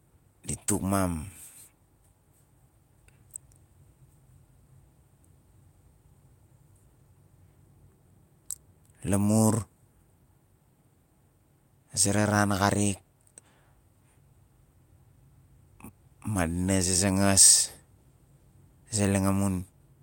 di tuk mam lamur azera ran xarik ma- madina zazangas zeleng amun